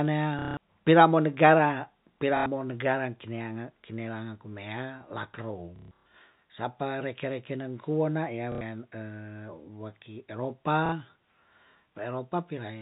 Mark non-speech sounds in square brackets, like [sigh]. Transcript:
weanea pilamon negara, pilamon negara kinelangakumea lakrow, sapa reken rekenan kuna ya wean [hesitation] waki eropa, eropa pira